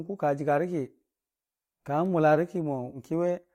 kʊ ka jəgarəki kan mʊlarəki mo nyənkiwe